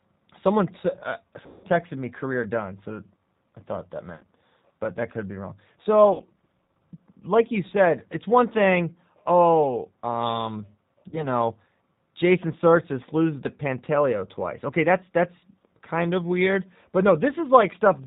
Someone uh, someone texted me career done. So I thought that meant, but that could be wrong. So, like you said, it's one thing. Oh, um, know, Jason Tsirtsis loses to Pantaleo twice. Okay, that's that's kind of weird. But no, this is like stuff